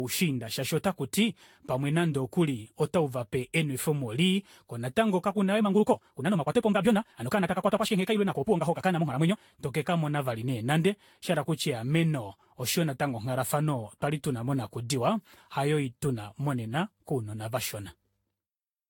vopoushiinda shaashi otakuti pamwe nande okuli otauvape enwefemo lii koo natango kakuna vali emanguluko okuna nomakwatepo mbabjona hano okaana taka kwatwapo ashike nghee kailwe nako opuwo okakana monghalamwenyo itoke kamona vali nande nande oshayela kutya eameno oshoyo natango onghalafano twali tuna monakudiwa hayo tuna monena kounona vashona